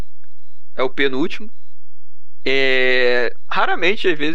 é o penúltimo. É... Raramente, às vezes,